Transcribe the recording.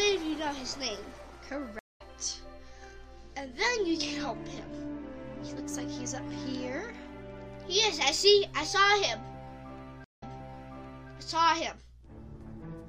if you know his name. Correct. And then you can help him. He looks like he's up here. Yes, I see, I saw him. I saw him.